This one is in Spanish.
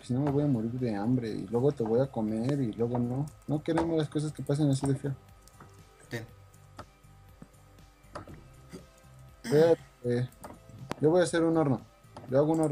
si no me voy a morir de hambre y luego te voy a comer y luego no. No queremos las cosas que pasen así de feo. yo voy a hacer un horno. Yo hago un horno.